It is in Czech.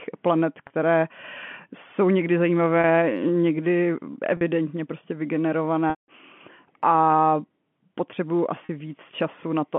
planet, které jsou někdy zajímavé, někdy evidentně prostě vygenerované a potřebuju asi víc času na to,